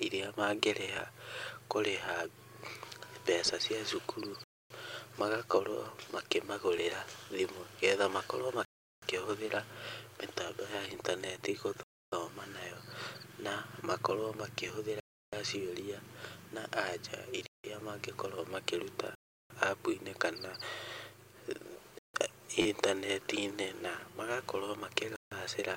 iria mangĩakorwo makĩhũthĩra kũrĩha mbeca cia cukuru magakorwo makĩmagũrĩra thimũ, nĩgetha makorwo makĩhũthĩra mĩtambo ya intaneti gũthoma nayo, na makorwo makĩhũthĩra cioria na anja iria mangĩkorwo makĩrita App-inĩ kana, intaneti-inĩ, na magakorwo makĩgacĩra